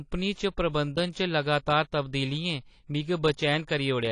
company च प्रबंधन च लगातार तब्दीलियें मिगी बेचैन करी ओड़ेआ